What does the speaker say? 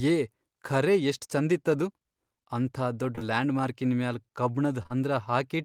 ಯೇ ಖರೇ ಎಷ್ಟ್ ಛಂದಿತ್ತದು, ಅಂಥಾ ದೊಡ್ಡ್ ಲ್ಯಾಂಡ್ಮಾರ್ಕಿನ್ ಮ್ಯಾಲ್ ಕಬ್ಣದ್ ಹಂದ್ರ ಹಾಕಿಟ್ಟ್